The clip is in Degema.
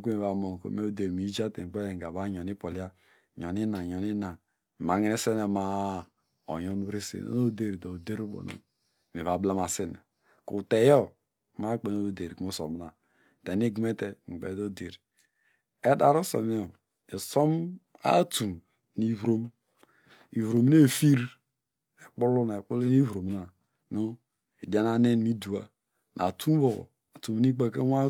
okuveni uvo mon idiomoyo bayon ipolia nyon ina yon ina mimahnesenuyima a onyonvresen ohonu oder do oder ubovi mivablemasen kuteyo minakpeyn moderusome tenigumeta mkpertoyi oder keadare usomyo usomatum nu ivrom nu efir ekpulu ekpulunu ivromna nu ediahnanen mid wa nat atum wowoyo atumnu inwo